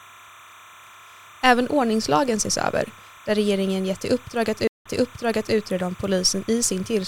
Även ordningslagen ses över, där regeringen gett i uppdrag att utreda om polisen i sin